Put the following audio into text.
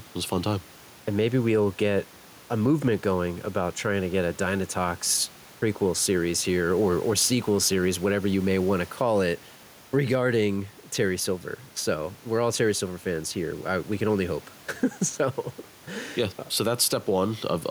It was a fun time. And maybe we'll get a movement going about trying to get a Dynatox prequel series here or or sequel series, whatever you may want to call it, regarding Terry Silver. So we're all Terry Silver fans here. I, we can only hope. so yeah, so that's step one of